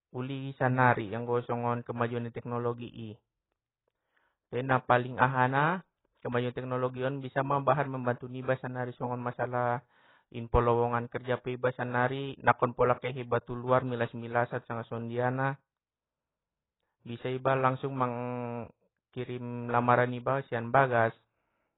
uligi sannari anggo songon kemajuan ni teknologi i, te na paling ahana! Kemajuan teknologion bisa bahat mambantu niba sanari songon masalah, info lowongan kerja peiba sannari nangkon polakehhe iba tuluar milas milasan sanga songondiana, bisa iba langsung mang kirim lamaran iba sian bagas.